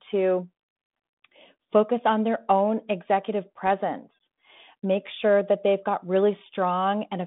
to focus on their own executive presence. Make sure that they've got really strong and